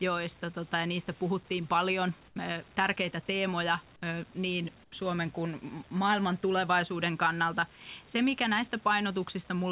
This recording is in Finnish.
joista tota, ja niistä puhuttiin paljon tärkeitä teemoja niin Suomen kuin maailman tulevaisuuden kannalta. Se, mikä näistä painotuksista mulle